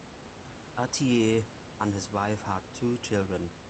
Atiyeh and his wife had two children,